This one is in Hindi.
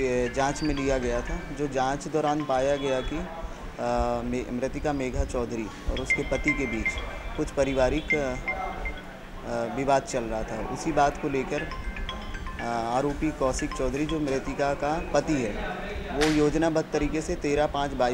जांच में लिया गया था जो जांच दौरान पाया गया कि मृतिका मेघा चौधरी और उसके पति के बीच कुछ पारिवारिक विवाद चल रहा था उसी बात को लेकर आरोपी कौशिक चौधरी जो मृतिका का पति है वो योजनाबद्ध तरीके से तेरह पाँच बाईस